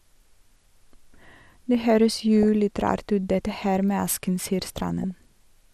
- Det høres jo litt rart ut dette her med asken, sier Stranden.